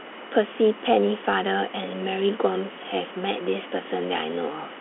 Percy Pennefather and Mary Gomes has Met This Person that I know of